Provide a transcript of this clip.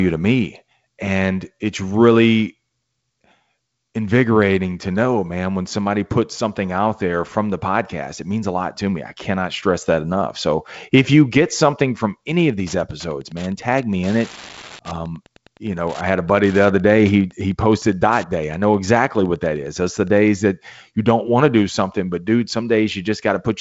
to me and it's really invigorating to know, man, when somebody puts something out there from the podcast. It means a lot to me. I cannot stress that enough. So if you get something from any of these episodes, man, tag me in it. Um, you know, I had a buddy the other day. He he posted dot day. I know exactly what that is. That's the days that you don't want to do something, but dude, some days you just got to put